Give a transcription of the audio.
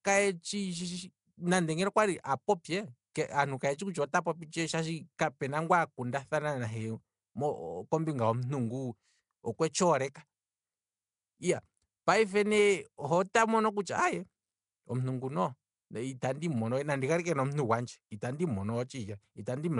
nande ngeno okwali a popye, aantu ka yetshi kutya ota popi tshe, shaashi kapuna nguu akundathana nahe kombinga homuntu nguu, okwe tshi oleka, payife he ota mono kutya ne, omuntu nguno itandi mumono. nandi kale ike nomuntu gwandje, itandi muno we otshili aye, itandi mu